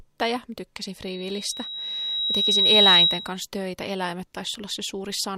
kesyttäjä, mä tykkäsin frivillistä, Mä tekisin eläinten kanssa töitä, eläimet taisi olla se suuri sana